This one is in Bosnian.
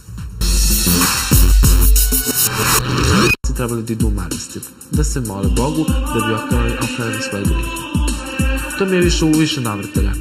trebali da idu u manastir, da se mole Bogu da bi okrenuli svoje grije. To mi je više navrta više